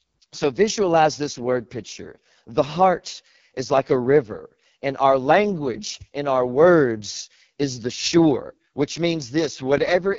so visualize this word picture. The heart is like a river, and our language and our words is the shore, which means this whatever